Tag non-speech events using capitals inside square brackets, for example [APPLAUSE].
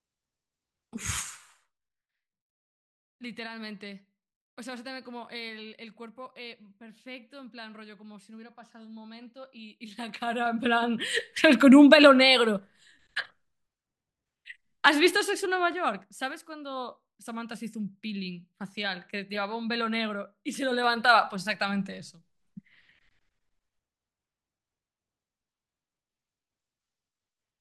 Uf. Literalmente. O sea, vas a tener como el, el cuerpo eh, perfecto, en plan rollo, como si no hubiera pasado un momento, y, [LAUGHS] y la cara, en plan, [LAUGHS] con un velo negro. ¿Has visto Sexo en Nueva York? ¿Sabes cuando Samantha se hizo un peeling facial que llevaba un velo negro y se lo levantaba? Pues exactamente eso.